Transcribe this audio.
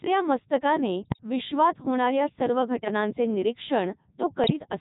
तिसर्या मस्तकाने विश्वात होणार्या सर्व घटनांचे निरीक्षण तो करीत